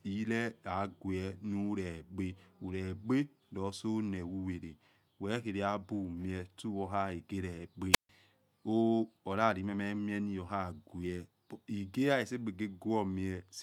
ole agueh nulegbe hulegbe losone wuheete, wohe habumie utsu yohahegelegbe oh hula limememieniyohagueh igeya lisagbe guo mie